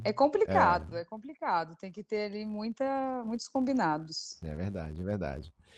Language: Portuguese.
É complicado, é, é complicado. Tem que ter ali muita, muitos combinados. É verdade, é verdade.